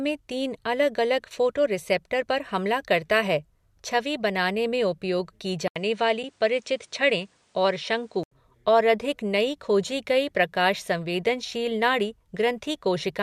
में तीन अलग अलग फोटोरिसेप्टर पर हमला करता है छवि बनाने में उपयोग की जाने वाली परिचित छड़ें और शंकु और अधिक नई खोजी गई प्रकाश संवेदनशील नाड़ी ग्रन्थि कोशिकाएँ।